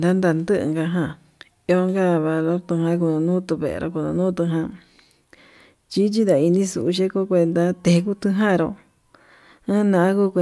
kanduu ján na iojan tangatuu, kundutu veruu kudu nutu ján chichi ndaini nduku kuenta natetu janruu, nayanguu